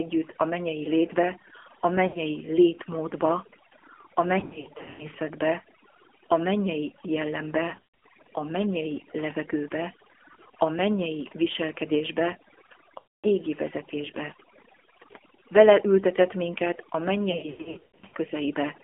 együtt a menyei létbe, a menyei létmódba, a mennyei természetbe, a mennyei jellembe, a mennyei levegőbe, a mennyei viselkedésbe, égi vezetésbe. Vele ültetett minket a mennyei lét eszközeibe,